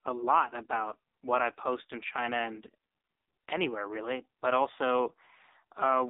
a lot about what I post in China and anywhere really, but also uh,